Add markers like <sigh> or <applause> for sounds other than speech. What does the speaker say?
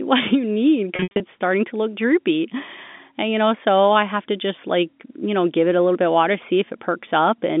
<laughs> what you need because it's starting to look droopy. And, you know, so I have to just like, you know, give it a little bit of water, see if it perks up and,